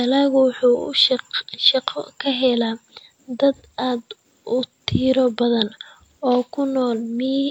Dalaggu waxa uu shaqo ka helaa dad aad u tiro badan oo ku nool